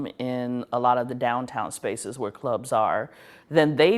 in a lot of the downtown spaces where clubs are. Then they